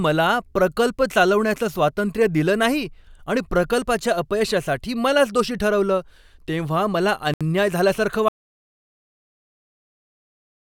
मला प्रकल्प चालवण्याचं स्वातंत्र्य दिलं नाही आणि प्रकल्पाच्या अपयशासाठी मलाच दोषी ठरवलं तेव्हा मला अन्याय झाल्यासारखं उकळत